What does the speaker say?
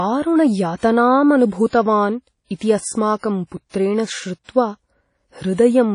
दारुणयातनाम् अनुभूतवान् इति अस्माकं पुत्रेण श्रुत्वा हृदयं